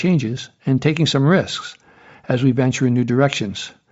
changes and taking some risks as we venture in new directions.